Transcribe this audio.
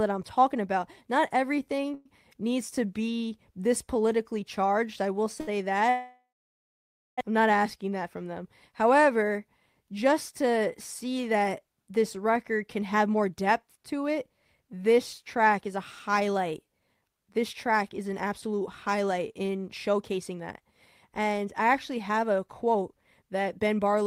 that I'm talking about. Not everything needs to be this politically charged. I will say that. I'm not asking that from them. However, just to see that this record can have more depth to it, this track is a highlight. This track is an absolute highlight in showcasing that. And I actually have a quote that Ben Barlow,